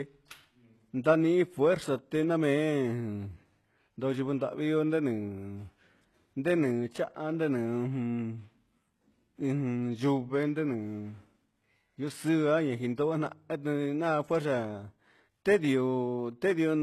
ndani fuerza té'e, namen yuu yukunravii iho nenin ndenen cahn ndenen ujun, iin yuu ven ndenen un yuxu'a yejindona anuni na fuerza, tendió tendion